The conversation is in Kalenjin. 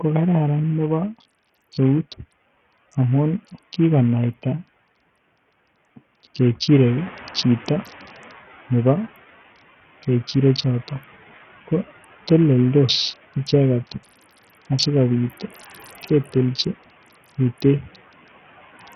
ko Kararan nebo eut amun kikonaita kechirek chito nebo kechirechoto ko teleldos icheget asikobit ketiji butek